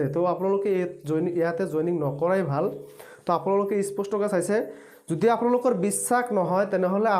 তো আপোনালোকে জয়নিং ইয়াতে জইনিং নকৰাই ভাল তো আপোনালোকে স্পষ্টকৈ চাইছে যদি আপোনালোকৰ বিশ্বাস নহয় তেনেহ'লে